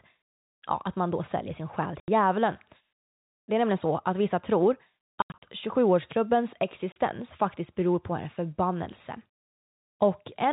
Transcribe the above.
ja, att man då säljer sin själ till djävulen. Det är nämligen så att vissa tror att 27-årsklubbens existens faktiskt beror på en förbannelse. Och en